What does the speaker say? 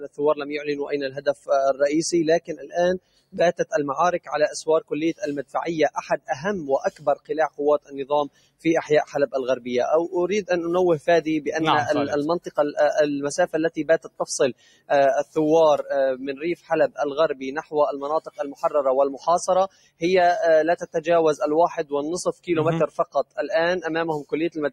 الثوار لم يعلنوا أين الهدف الرئيسي لكن الآن باتت المعارك على أسوار كلية المدفعية أحد أهم وأكبر قلاع قوات النظام في أحياء حلب الغربية أو أريد أن أنوه فادي بأن نعم المنطقة المسافة التي باتت تفصل الثوار من ريف حلب الغربي نحو المناطق المحررة والمحاصرة هي لا تتجاوز يتجاوز الواحد والنصف كيلو متر فقط الآن أمامهم كلية